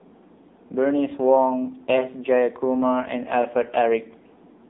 Bernice Wong S Jayakumar and Alfred Eric